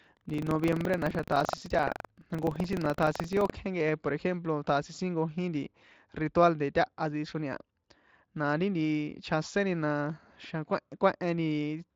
Noviemnre na na̱xa̱ tjasin sin taha nkojin sin na tjasin sin ókje nkehe por ejemplo tjasin sin jnkojín ritual de taha tsixro a na ri nti chjaséni na xa kuén kuéheni